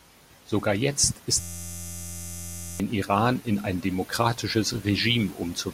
Sogar jetzt ist den Iran in ein demokratisches Regime